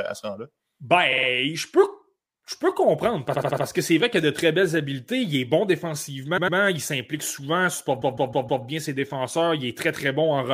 à, ce rang-là Ben, je peux je peux comprendre parce que c'est vrai qu'il a de très belles habiletés. Il est bon défensivement, il s'implique souvent, supporte bien ses défenseurs, il est très très bon en